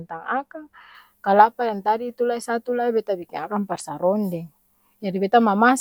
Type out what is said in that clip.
santang akang, kalapa yang tadi tu lai satu lai beta biking akang par sarondeng, jadi beta mamasa